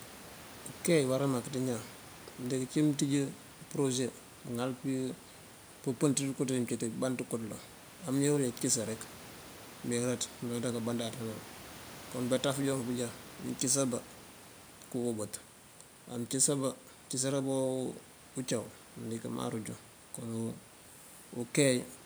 Ukeey wara mak ti ñáan mëndik ci mţijëpërose. hum maŋal pëpën ţiţëko ţi mciţi pëband ţëkoţëlon amjabe icësarek mberaţ nduţa këbandaaţu dul kon bi baţaf joon bëga mëcësaba këwëbët amëcësaba mëcësaraba ucaw mdikë mar ujun, kon ukeey